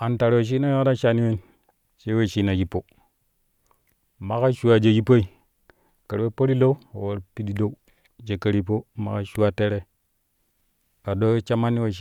an tat wesshina ye le ta shaani wen sai wesshina yippo maƙa shuwa she yippoi karɓe parlau we war pididou she karyippo maƙa shuwa tere a ɗo she manna